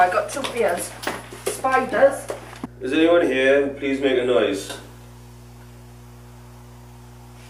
I got two fears. Spiders. Is anyone here? Please make a noise.